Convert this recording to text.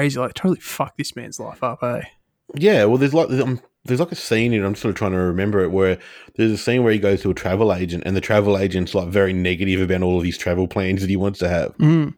like totally fuck this man's life up, eh? Yeah, well, there's like um, there's like a scene, and I'm sort of trying to remember it, where there's a scene where he goes to a travel agent, and the travel agent's like very negative about all of his travel plans that he wants to have. Mm.